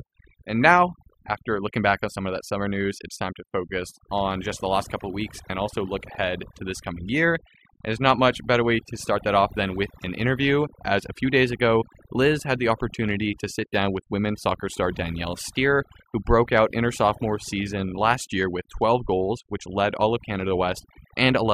And now, after looking back on some of that summer news, it's time to focus on just the last couple weeks and also look ahead to this coming year and there's not much better way to start that off than with an interview, as a few days ago, Liz had the opportunity to sit down with women's soccer star Danielle Steer, who broke out in her sophomore season last year with 12 goals, which led all of Canada West, and 11